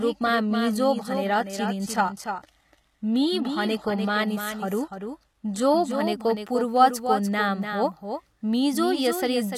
रूपमा मिजो भनेर चिनिन्छ। मी भनेको मानिसहरू, जो भनेको पूर्वजको नाम हो, मिजो यसरी